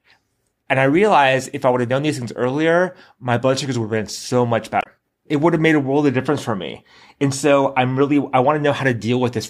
And I realized if I would have known these things earlier, my blood sugars would have been so much better. It would have made a world of difference for me. And so I'm really, I want to know how to deal with this